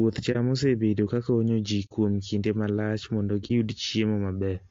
Puoth cham osebedo ka konyo ji kuom kinde malach mondo giyud chiemo maber.